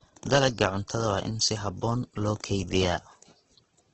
Dalagga cuntada waa in si habboon loo kaydiyaa.